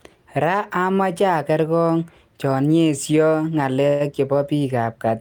Raa amache angerngoo cho nyeso ngalek chepo pik ap